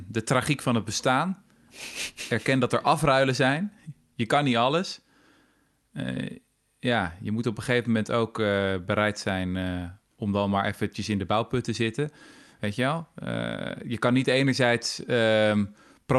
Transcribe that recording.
de tragiek van het bestaan. Erken dat er afruilen zijn. Je kan niet alles. Eh, ja, je moet op een gegeven moment ook eh, bereid zijn eh, om dan maar eventjes in de bouwput te zitten. Weet je wel? je kan niet enerzijds ehm,